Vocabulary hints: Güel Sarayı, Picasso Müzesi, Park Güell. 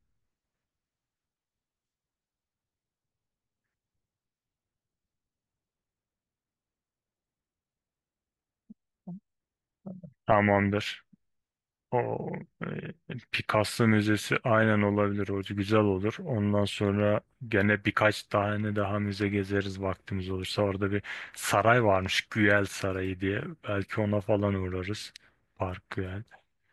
Tamamdır. O e, Picasso Müzesi aynen olabilir hoca güzel olur. Ondan sonra gene birkaç tane daha müze gezeriz vaktimiz olursa. Orada bir saray varmış Güel Sarayı diye. Belki ona falan uğrarız. Park Güell.